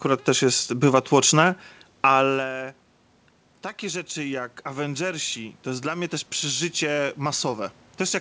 akurat też jest, bywa tłoczne, ale takie rzeczy jak Avengersi, to jest dla mnie też przeżycie masowe. To jest jak